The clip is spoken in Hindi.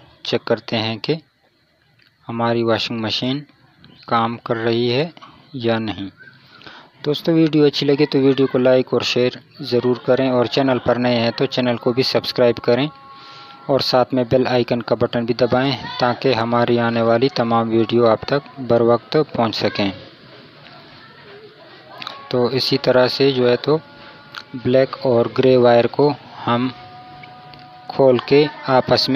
चेक करते हैं कि हमारी वॉशिंग मशीन काम कर रही है या नहीं दोस्तों वीडियो अच्छी लगे तो वीडियो को लाइक और शेयर ज़रूर करें और चैनल पर नए हैं तो चैनल को भी सब्सक्राइब करें और साथ में बेल आइकन का बटन भी दबाएं ताकि हमारी आने वाली तमाम वीडियो आप तक बर वक्त पहुँच सकें तो इसी तरह से जो है तो ब्लैक और ग्रे वायर को हम खोल के आपस